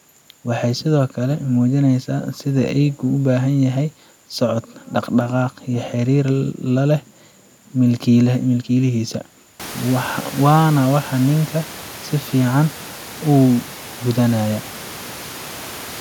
Waxay sidoo kale muujinaysaa sida eeygu u baahan yahay socod, dhaqdhaqaaq, iyo xiriir la leh milkiilihiisa waana waxa ninkan si fiican u gudanaya.